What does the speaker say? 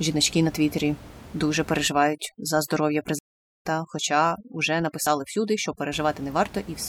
жіночки на Твіттері дуже переживають за здоров'я президента, хоча вже написали всюди, що переживати не варто і все